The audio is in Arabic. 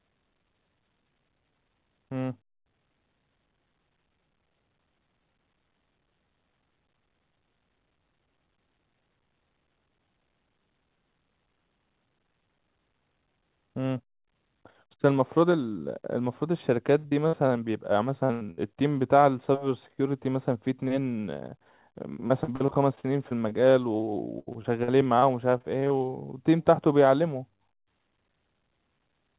امم بس المفروض ال... المفروض الشركات دي مثلا بيبقى مثلا التيم بتاع السايبر سيكيورتي مثلا فيه اتنين آه، مثلا بقاله خمس سنين في المجال و... وشغالين معاه ومش عارف ايه والتيم تحته بيعلمه